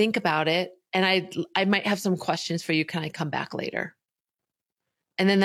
think about it and I I might have some questions for you. Can I come back later? And then